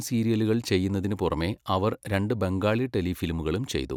സീരിയലുകൾ ചെയ്യുന്നതിനു പുറമേ, അവർ രണ്ടു ബംഗാളി ടെലി ഫിലിമുകളും ചെയ്തു.